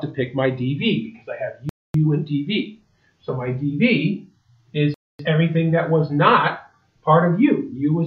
to pick my DV because I have U and DV. So my DV is everything that was not part of U. U was